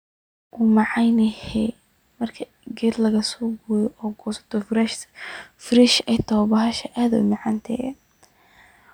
wuu macaan yehe, marki ged lagasoo goyo oo goosato uu fresh ay toho bahash aad u umacaan yehe,